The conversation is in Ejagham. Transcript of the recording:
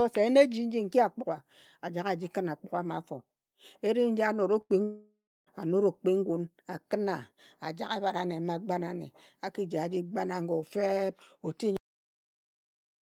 se en eji nji nki akpuga a jag a jikhin akpuga ama afo. Eri nji a nora okpingun a not okpi ngun, a khin wa, ajag ebat anne mma a gbana ane, a kiji a ji gban wa ago feeb oti njim